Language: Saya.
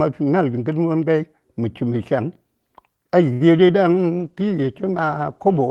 ma fi ŋa:l ŋənwon ŋai mə chi mə tlyaŋ ɗa giri ɗaŋ kiyi tə ŋa: kobo